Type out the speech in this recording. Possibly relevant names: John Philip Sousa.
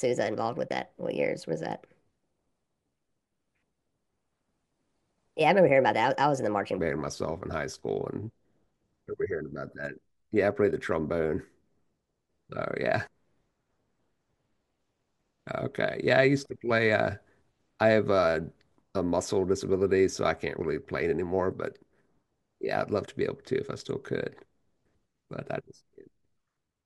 Sousa involved with that? What years was that? Yeah, I remember hearing about that. I, was- I was in the marching band myself in high school, and I remember hearing about that. Yeah, I played the trombone. Oh yeah. Okay. Yeah, I used to play. Uh, I have uh, a muscle disability, so I can't really play it anymore. But yeah, I'd love to be able to if I still could. But I just